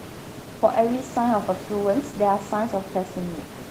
for every sign of affluence there are signs of pressing need